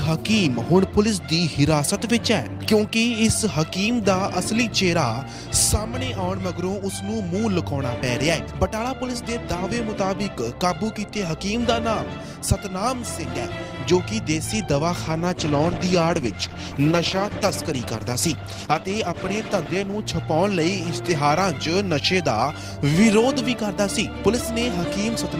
ਹਕੀਮ ਹੁਣ ਪੁਲਿਸ ਦੀ ਹਿਰਾਸਤ ਵਿੱਚ ਹੈ ਕਿਉਂਕਿ ਇਸ ਹਕੀਮ ਦਾ ਅਸਲੀ ਚਿਹਰਾ ਸਾਹਮਣੇ ਆਉਣ ਮਗਰੋਂ ਉਸ ਨੂੰ ਮੂੰਹ ਲੁਕਾਉਣਾ ਪੈ ਰਿਹਾ ਹੈ ਬਟਾਲਾ ਪੁਲਿਸ ਦੇ ਦਾਅਵੇ ਮੁਤਾਬਿਕ ਕਾਬੂ ਕੀਤੇ ਹਕੀਮ ਦਾ ਨਾਮ ਸਤਨਾਮ ਸਿੰਘ ਹੈ ਜੋ ਕਿ ਦੇਸੀ ਦਵਾਖਾਨਾ ਚਲਾਉਣ ਦੀ ਆੜ ਵਿੱਚ ਨਸ਼ਾ ਤਸਕਰੀ ਕਰਦਾ ਸੀ ਅਤੇ ਆਪਣੇ ਧੰਦੇ ਨੂੰ ਛਪਾਉਣ ਲਈ ਇਸ਼ਤਿਹਾਰਾਂ 'ਚ ਨਸ਼ੇ ਦਾ ਵਿਰੋਧ ਵੀ ਕਰਦਾ ਸੀ ਪੁਲਿਸ ਨੇ ਹਕੀਮ